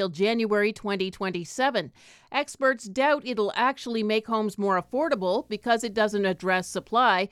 January 2027. Experts doubt it'll actually make homes more affordable because it doesn't address supply,